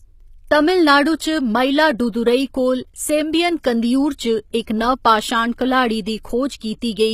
तमिलनाडु च मयिलादुथूरई कोल सेम्बियन कंदियूर च इक नवपाषाण कल्हाड़ी दी खोज कीती गेई